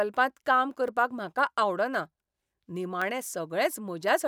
प्रकल्पांत काम करपाक म्हाका आवडना, निमाणें सगळेंच म्हज्याच